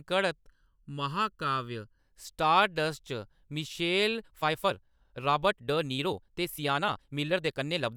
मनघड़त महाकाव्य स्टारडस्ट च Michelle Pfeiffer, Robert de Niro ते सिएना मिलर दे कन्नै लभदे